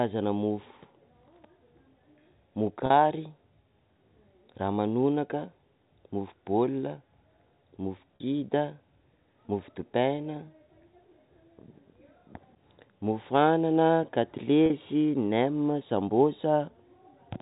Karazana mofo: mokary, ramanonaka, mofo baolina, mofo kida, mofo dipaina, mofo anana, katilesy, nem, sambosa.